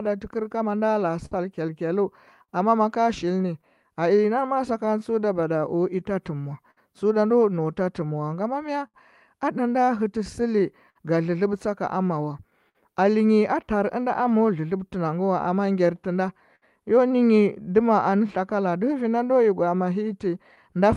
aɗati kɚr ka manda la sal kyalkyalu, amma maka shilni alenyi nganmaa sakana tsuda bado oi tatɚmwa, tsuda ndo nau tatɚm wa ngama mya, adanda hɚtɚ sɚli ga dlɚdlɚbɚ tsa ka ama wa alenyi ada tar ɚnda amo dɚ dlɚbtɚnda ngɚ wa amma ngyar tɚnda yo ninyi dɚma anɚ tlakala, dɚhɚ vinda ndo ki gwaa mahii ti nda